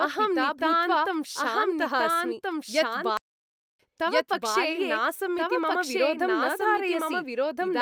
पिता भूत्वा अहम् नितान्तं शान्तः अस्मि यत् तव पक्षे नासम् इति मम विरोधं न धारयसि।